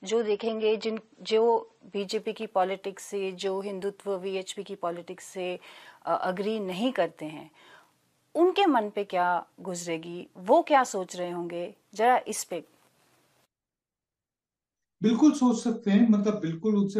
जो देखेंगे जिन जो बीजेपी की पॉलिटिक्स से जो हिंदुत्व वीएचपी की पॉलिटिक्स से अग्री नहीं करते हैं उनके मन पे क्या गुजरेगी वो क्या सोच रहे होंगे जरा इस पे बिल्कुल सोच सकते हैं मतलब बिल्कुल उनसे